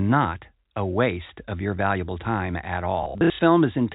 not a waste of your valuable time at all. This film is